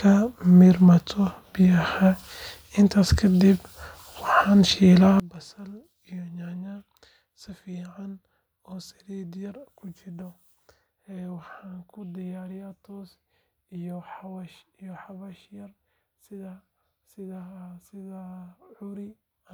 ka miirmato biyaha. Intaa ka dib waxaan shiilaa basal iyo yaanyo si fiican oo saliid yar ku jirto, waxaan ku darayaa toon iyo xawaash yar sida curry